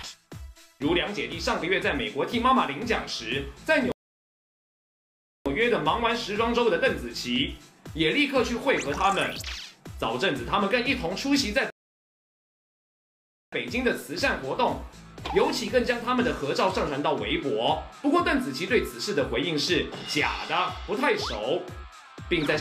如两姐弟上个月在美国替妈妈领奖时，在纽约的忙完时装周的邓紫棋，也立刻去会合他们。早阵子，他们更一同出席在北京的慈善活动，尤其更将他们的合照上传到微博。不过，邓紫棋对此事的回应是假的，不太熟，并在